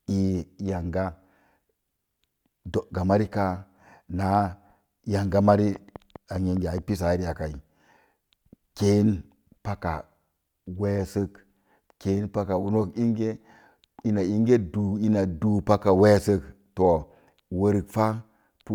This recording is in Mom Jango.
ii yanga do'ga mari kaa naa yanga mari keen paka wessək ina inge bo duu pa wessək worik pi